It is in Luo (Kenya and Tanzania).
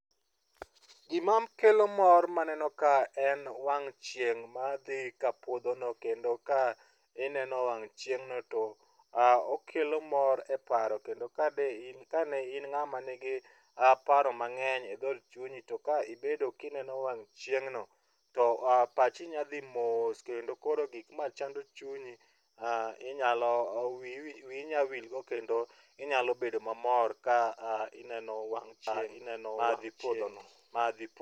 Gima kelo mor ma aneno kae en wang' chieng' madhi ka podhono kendo ka ineno wang' chieng' ni to okelo mor e paro kendo ka ne in ng'ama nigi paro mang'eny e dhood chunyi to ka ibedo ka ineno wang' chieng'no to pachi nyalo dhi mos kendo koro gik machando chunyi koro wiyi nyalo wilgo kendo inyalo bedo mamor ka ineno wang' chieng' madhi podho no.